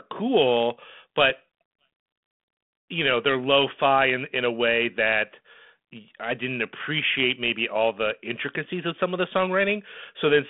cool, but you know they're lo-fi in in a way that I didn't appreciate maybe all the intricacies of some of the songwriting. So then